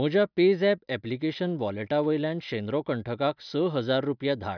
म्हज्या PayZapp application वॉलेटा वयल्यान शेद्रो कंठकाक ,स हजार रुपया धाड